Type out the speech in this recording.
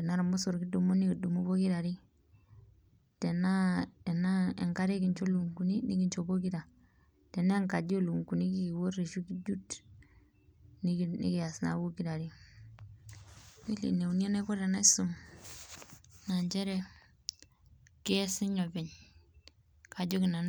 ,tenaa iromosor kidumu nikidumu pokira ,tena enkare kincho nikincho pokirare ,tena enkaji oolunkunkuni kiwor ashu kijut nikijut pokirare ,yiolo eneuni enaiko tenaisum naa nchere kees ninye openy ,kajoki nanu